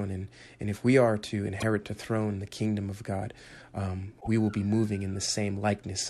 And, and if we are to inherit the throne, the kingdom of God, um, we will be moving in the same likeness